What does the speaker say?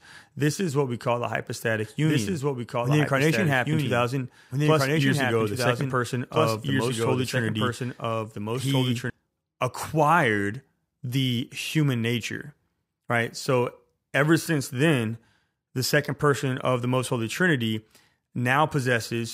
This is what we call the hypostatic union. When the incarnation happened 2,000 plus years ago, the second person of the most holy Trinity, he acquired the human nature, right? So ever since then, the second person of the most holy Trinity now possesses